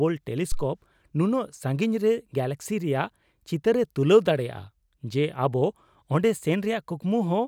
telescope ᱱᱩᱱᱟᱹᱜ ᱥᱟᱺᱜᱤᱧ ᱨᱮ ᱜᱮᱞᱟᱠᱥᱤ ᱨᱮᱭᱟᱜ ᱪᱤᱛᱟᱨᱮ ᱛᱩᱞᱟᱹᱣ ᱫᱟᱲᱮᱭᱟᱜᱼᱟ ᱡᱮ ᱟᱵᱚ ᱚᱸᱰᱮ ᱥᱮᱱ ᱨᱮᱭᱟᱜ ᱠᱩᱠᱢᱩ ᱦᱚᱸ